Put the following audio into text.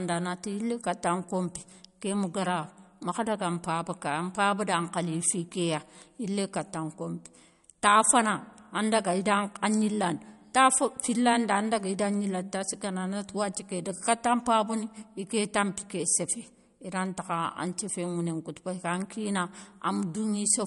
an da a nati yilé kate an kompé. Ké ma grawe, makhe dague an paba nka an paba dan khalifi ké ya, yilé katan kompé. Ta fana an dague i dan gnilande, ta fillandi an dague i dan gnilande ta sikandi a nate wathie ké dague kate an pabe ni, i ké tampi ké séfé. I rantakha an thiéfé ŋouné nkoute paske an kina a me douŋi séfo.